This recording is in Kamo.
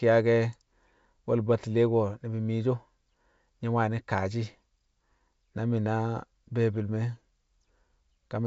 ki̱yakẹ we̱l battile ko̱ ni̱bi̱ miyeshi o̱, nyi̱ waani kaashi̱ na mi̱ na be̱e̱bi̱ le̱ me̱, ka mi̱